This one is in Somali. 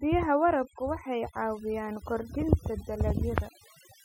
Biyaha waraabku waxay caawiyaan kordhinta dalagyada.